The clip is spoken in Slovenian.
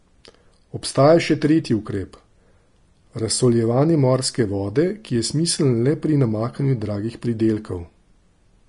Obstaja še tretji ukrep, razsoljevanje morske vode, ki je smiseln le pri namakanju dragih pridelkov.